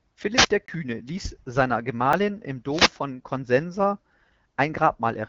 Philipp der Kühne ließ seiner Gemahlin im Dom von Cosenza ein Grabmal